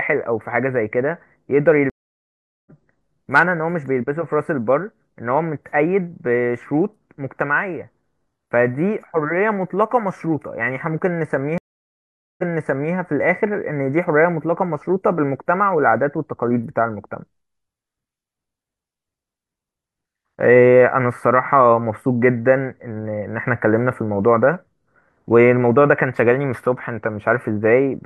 او في حاجة زي كده يقدر يلبسه معنى ان هو مش بيلبسه في راس البر ان هو متقيد بشروط مجتمعية فدي حرية مطلقة مشروطة يعني احنا ممكن نسميها في الآخر إن دي حرية مطلقة مشروطة بالمجتمع والعادات والتقاليد بتاع المجتمع إيه، أنا الصراحة مبسوط جدا إن إن احنا اتكلمنا في الموضوع ده والموضوع ده كان شغالني من الصبح أنت مش عارف إزاي